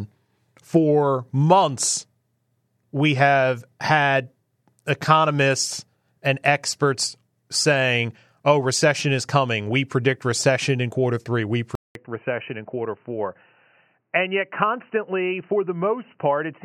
for months, we have had economists and experts saying, "Oh, recession is coming. We predict recession in quarter three. We predict recession in quarter four. And yet, constantly, for the most part, it